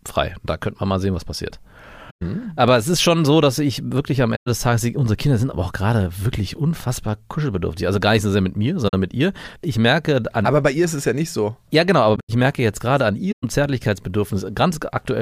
frei. Da könnte man mal sehen, was passiert. Mhm. Aber es ist schon so, dass ich wirklich am Ende des Tages, unsere Kinder sind aber auch gerade wirklich unfassbar kuschelbedürftig. Also gar nicht so sehr mit mir, sondern mit ihr. Ich merke an. Aber bei ihr ist es ja nicht so. Ja, genau, aber ich merke jetzt gerade an ihrem Zärtlichkeitsbedürfnis, ganz aktuell